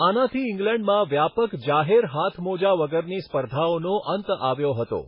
આનાથી ઇંગ્લેન્ડમાં વ્યાપક જાહેર હાથમોજા વગરની સ્પર્ધાઓનો અંત આવ્યો હતો.